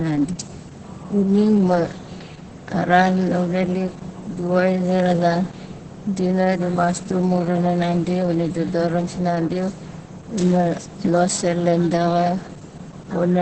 zinandi xuning ma, a ran a xunaalik di woxin a zera zan di nanga dimas tur la murana nandi wana dodorang sinandi wana los a lan daxa wana